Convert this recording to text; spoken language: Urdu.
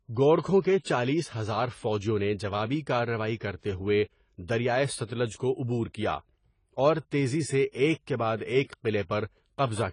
گورکھوں کے چالیس ہزار فوجیوں نے جوابی کارروائی کرتے ہوئے دریائے ستلج کو عبور کیا اور تیزی سے ایک کے بعد ایک قلعے پر قبضہ